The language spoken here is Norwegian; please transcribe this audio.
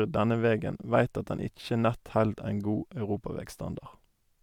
denne vegen veit at den ikkje nett held ein god europavegstandard.